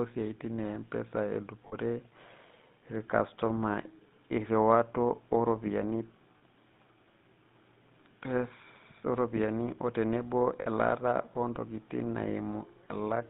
oosiatin e mpesa edupore ilkastoma eriwato oo ropiyiani pesa o tenebo elaata oontokiting eimu alak